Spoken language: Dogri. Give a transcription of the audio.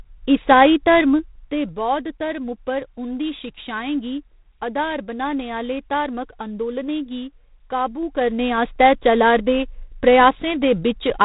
ईसाई धर्म ते बौद्ध धर्म पर उं'दी शिक्षाएं गी अधार बनाने आह्‌‌‌ले धार्मक अंदोलनें गी काबू करने आस्तै चला'रदे प्रयासें दे बिच्च